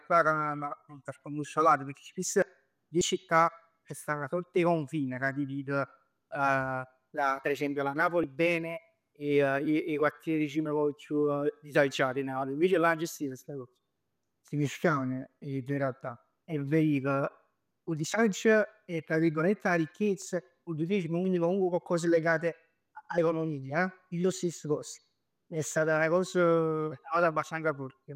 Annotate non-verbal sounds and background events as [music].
realtà [hesitation] scombussolata, pecchè spiss dint città esiste 'na sorta 'e confine ca divide [hesitation] per esempio la Napoli bene e [hesitation] e 'e quartieri dicimm nu poc chiù disagiati. Invece là nun c' stev sta cos. Si mischiavn ste due realtà. E veriv 'o disagio e tra virgolette 'a ricchezz, [hesitation] comunque coccos legate all'economia dint 'o stesso post. È stata 'na cosa abbastanza forte e